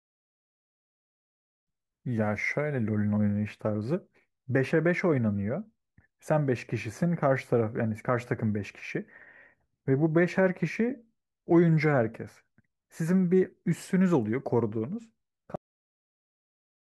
Ya şöyle LoL'ün oynanış tarzı. beşe 5 oynanıyor. Sen 5 kişisin, karşı taraf yani karşı takım 5 kişi. Ve bu beşer kişi oyuncu herkes. Sizin bir üssünüz oluyor koruduğunuz. Karşı oluyor.